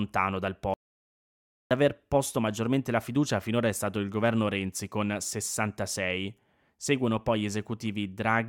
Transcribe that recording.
lontano dal podio. aver posto maggiormente la fiducia finora è stato il governo Renzi con 66 Seguono poi gli esecutivi Draghi